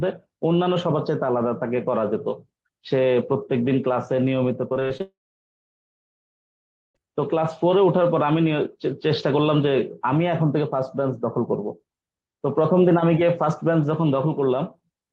অন্যান্য সবার চাইতে আলাদা তাকে করা যেত সে প্রত্যেকদিন ক্লাসে নিয়মিত করে এসে তো ক্লাস ফোরে ওঠার পর আমি নিয়ে- চে- চেষ্টা করলাম যে আমি এখন থেকে ফার্স্ট বেঞ্চ দখল করব তো প্রথম দিন আমি গিয়ে ফার্স্ট বেঞ্চ যখন দখল করলাম